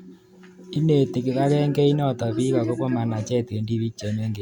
Ineti kipakengeit notok piik akopo manachet eng' tipik che mengech